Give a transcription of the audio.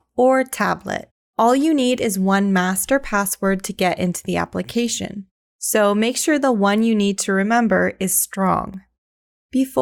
or tablet. All you need is one master password to get into the application so make sure the one you need to remember is strong. Before